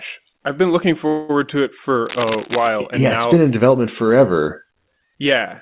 I've been looking forward to it for a while. And yeah, now, it's been in development forever. Yeah,